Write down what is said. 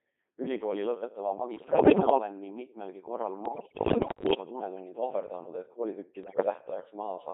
Ülikooli lõpetava magistrandina olen nii mitmelgi korral magusad unetunnid ohverdanud, et koolitükkidega tähtajaks maha